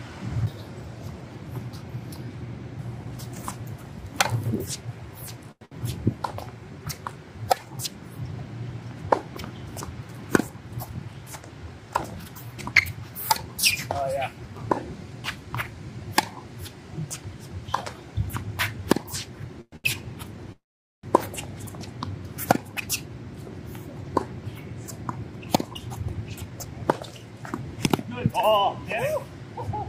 Oh yeah. Oh, yeah. It